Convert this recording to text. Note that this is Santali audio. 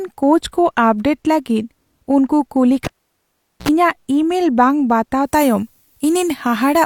ᱠᱳᱪᱠᱚ ᱟᱯᱰᱮᱴ ᱞᱟᱹᱜᱤᱫ ᱩᱱᱠᱩ ᱠᱩᱞᱤ ᱤᱧᱟᱹᱜ ᱤᱼᱢᱮᱞ ᱵᱟᱝ ᱵᱟᱛᱟᱣ ᱛᱟᱭᱚᱢ ᱤᱧᱤᱧ ᱦᱟᱦᱟᱲᱟᱜ